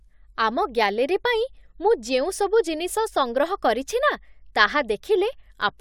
ଆମ ଗ୍ୟାଲେରୀ ପାଇଁ ମୁଁ ଯେଉଁସବୁ ଜିନିଷ ସଂଗ୍ରହ କରିଛି ନା ତାହା ଦେଖିଲେ